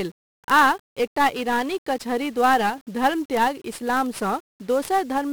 आ एकटा ईरानी कचहरी द्वारा धर्मत्याग इस्लामसँ दोसर धर्ममे